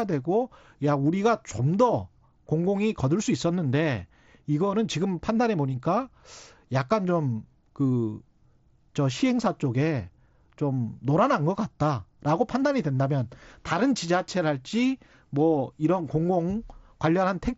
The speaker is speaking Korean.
되고 야 우리가 좀 더 공공이 거둘 수 있었는데 이거는 지금 판단해 보니까 약간 좀 그 저 시행사 쪽에 좀 노란한 것 같다라고 판단이 된다면 다른 지자체랄지 뭐 이런 공공 관련한 택지